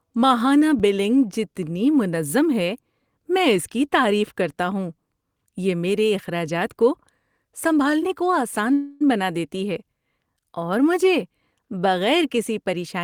ماہانہ بلنگ جتنی منظم ہے میں اس کی تعریف کرتا ہوں۔ یہ میرے اخراجات کو سنبھالنے کو آسان بنا دیتی ہے اور مجھے بغیر کسی پریشانی